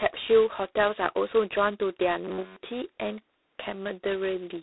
capsule hotels are also drawn to their novelty and camaraderie